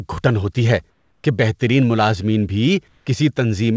گھٹن ہوتی ہے کہ بہترین ملازمین بھی کسی تنظیم